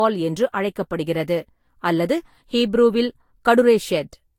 என்று அழைக்கப்படுகிறது, அல்லது ஹீப்ருவில், கடுரேஷெட்.